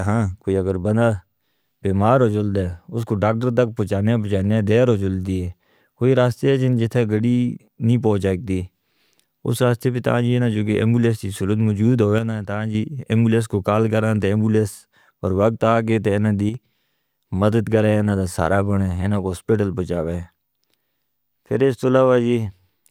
ہاں کوئی اگر بندہ بیمار ہو جُل دے اس کو ڈاکٹر تک پہنچانے بجانے دے ہو جُل دی ہے کوئی راستہ ہے جن جتے گڑی نہیں پہنچا دی اس راستے پہ تاں جی نا جو کہ ایمبولیس کی سہولت موجود ہو گیا نا تاں جی ایمبولیس کو کال کران تاں ایمبولیس پر وقت آکے دہرے نا دی مدد کرے نا دا سارا بنے ہنہ کو اسپٹل بجاوے۔ پھر اس تو علاوہ جی